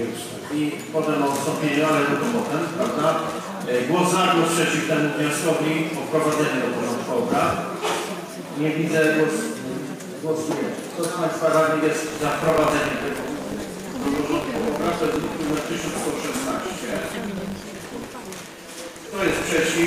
I potem o odstąpienie, ale no to potem, prawda? E, głos za, głos przeciw temu wnioskowi o wprowadzenie do porządku obrad. Nie widzę głos, głosuję. Kto z Państwa radnych jest za wprowadzeniem tego do porządku obrad? To jest numer 1116. Kto jest przeciw?